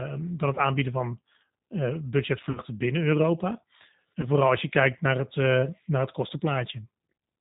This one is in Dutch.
dan het aanbieden van budgetvluchten binnen Europa. En vooral als je kijkt naar het, eh, naar het kostenplaatje.